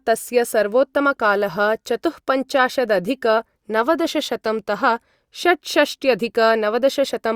तस्य सर्वोत्तमकालः चतुःपञ्चाशदधिक नवदशशतं तः षट्षष्ट्यधिक नवदशशतं